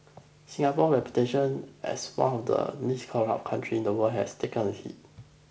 Singapore's reputation as one of the least corrupt countries in the world has taken a hit